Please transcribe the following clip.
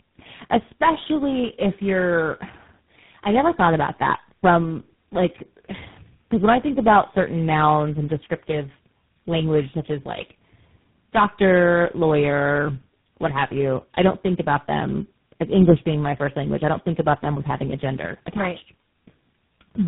especially if you're. I never thought about that from like because when I think about certain nouns and descriptive language, such as like doctor, lawyer, what have you. I don't think about them as English being my first language. I don't think about them with having a gender attached. Right.